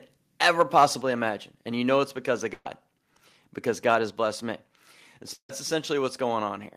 ever possibly imagine. And you know it's because of God, because God has blessed me. And so that's essentially what's going on here.